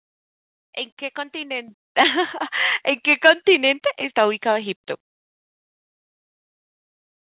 ¿En qué continente, ¿en qué continente está ubicado Egipto?